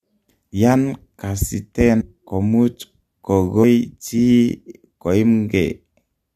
yan kasiten komuch kogoi chi koimgee